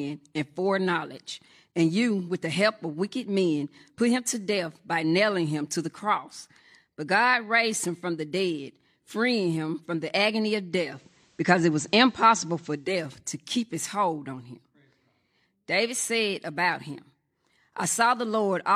and foreknowledge, and you, with the help of wicked men, put him to death by nailing him to the cross. But God raised him from the dead, freeing him from the agony of death, because it was impossible for death to keep its hold on him. David said about him, I saw the Lord